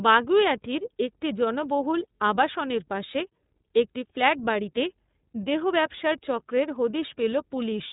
বাগুইআটির, একটি জনবহুল, আবাসনের পাশে, একটি ফ্ল্যাটবাড়িতে, দেহব্যবসার চক্রের হদিস পেল পুলিশ